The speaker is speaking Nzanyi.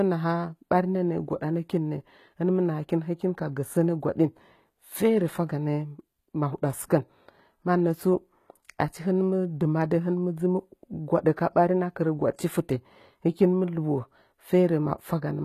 naha ɓarino nə gwaɗa no kin nə hin mɨ nahakin hɨkin ka gə sənə gwadin fere faganə mahuɗa sɨkəu mannə tsu achi hɨn mɨ dɨmadɨ hɨn mɨdzu gwaɗo ka ɓarin akɨrə gwaɗchi fɨtə kɨkin mɨ luwo fere ma fagand